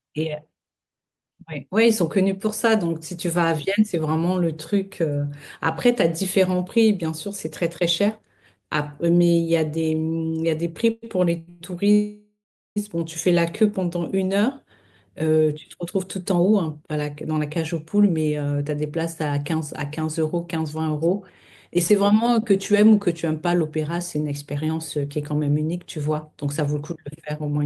Oui, Ouais, ils sont connus pour ça. Donc, si tu vas à Vienne, c'est vraiment le truc. euh, Après, tu as différents prix. Bien sûr, c'est très, très cher. Ah, mais il y a des, il y a des prix pour les touristes. Bon, tu fais la queue pendant une heure. euh, tu te retrouves tout en haut, hein, à la- dans la cage aux poules, mais tu as des places à 15, à 15 euros, 15-20 euros. Et c'est vraiment que tu aimes ou que tu aimes pas l'opéra, c'est une expérience euh, qui est quand même unique, tu vois. Donc, ça vaut le coup de le faire au moins une